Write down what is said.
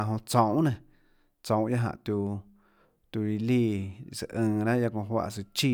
tsaå jonã tsounhå nénå tsounhå guiaâ jánå tiuã tiuã iã líã tsùå ønå lahâ raâ guiaâ çounã juáhã tsøã chíã